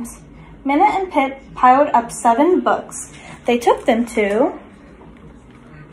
Minna and Pip piled up seven books. They took them to